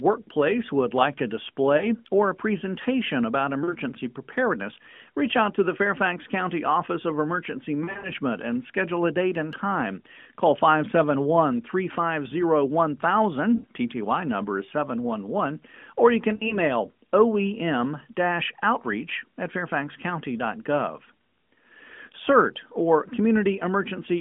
workplace would like a display or a presentation about emergency preparedness, reach out to the Fairfax County Office of Emergency Management and schedule a date and time. Call 571 350 1000, TTY number is 711, or you can email oem outreach at fairfaxcounty.gov. CERT, or Community Emergency